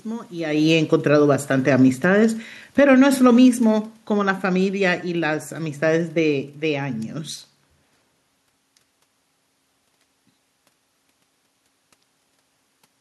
y ahí he encontrado bastante amistades, pero no es lo mismo como la familia y las amistades de, de años.